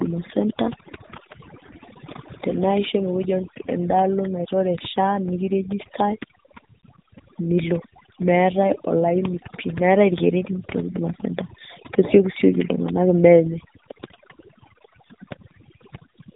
Huduma Centre tenaa ishomo ewueji endaalo naitore SHA nikirejistai nilo meetai olaini pii, meetai irkererin te Huduma Centre kesiokisioki iltung'anak imbaa enye.